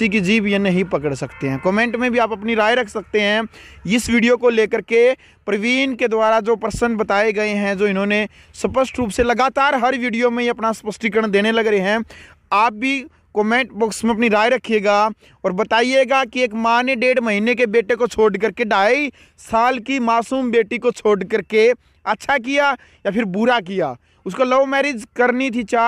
की जीव ये नहीं पकड़ सकते हैं कमेंट में भी आप अपनी राय रख सकते हैं इस वीडियो को लेकर के प्रवीण के द्वारा जो प्रश्न बताए गए हैं जो इन्होंने स्पष्ट रूप से लगातार हर वीडियो में ये अपना स्पष्टीकरण देने लग रहे हैं आप भी कमेंट बॉक्स में अपनी राय रखिएगा और बताइएगा कि एक माँ ने डेढ़ महीने के बेटे को छोड़ करके ढाई साल की मासूम बेटी को छोड़ करके अच्छा किया या फिर बुरा किया उसको लव मैरिज करनी थी चार